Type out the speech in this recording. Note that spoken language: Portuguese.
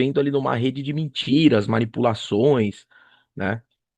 ali numa rede de mentiras, manipulações, né?